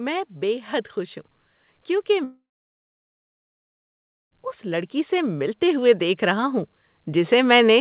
میں بے حد خوش ہوں کیونکہ اس لڑکی سے ملتے ہوئے دیکھ رہا ہوں جسے میں نے